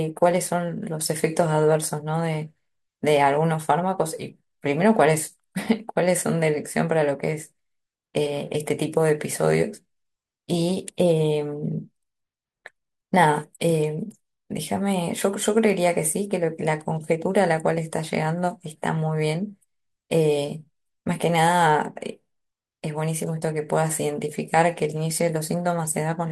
cuáles son los efectos adversos, ¿no? de, de algunos fármacos y primero cuáles, cuáles son de elección para lo que es eh, este tipo de episodios y, em, Nada, eh, déjame, yo, yo creería que sí, que lo- la conjetura a la cual está llegando está muy bien. Eh, más que nada, es buenísimo esto que puedas identificar que el inicio de los síntomas se da con